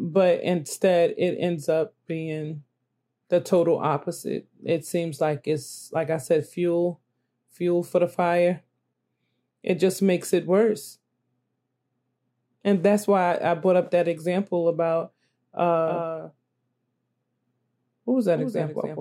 but instead, it ends up being the total opposite. It seems like it's, like I said, fuel, fuel for the fire. It just makes it worse. And that's why I brought up that example about, uh, what was that example I brought